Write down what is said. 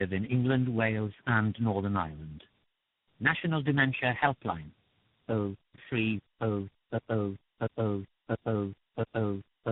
live in England, Wales, and Northern Ireland. National Dementia Helpline 0300